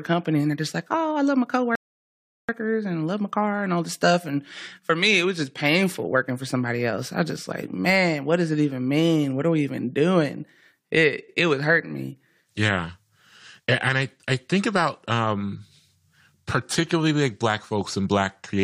company and they're just like, oh, I love my coworkers and I love my car and all this stuff. And for me, it was just painful working for somebody else. I was just like, man, what does it even mean? What are we even doing? It it was hurting me. Yeah. And I, I think about um particularly like black folks and black creatives.